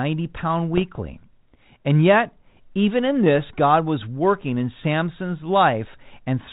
90 pound weakling. And yet, even in this, God was working in Samson's life and